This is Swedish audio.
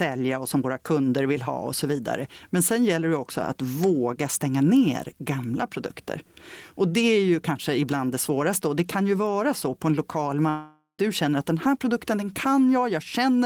sälja och som våra kunder vill ha och så vidare. Men sen gäller det också att våga stänga ner gamla produkter. Och det är ju kanske ibland det svåraste och det kan ju vara så på en lokal du känner att den här produkten den kan jag, jag känner